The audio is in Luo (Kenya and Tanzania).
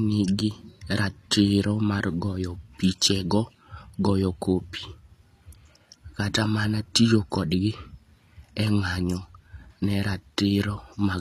nigi ratiro mar goyo pichego, goyo kopi, kata mana tiyo kodgi e ng'anyo ne ratiro mag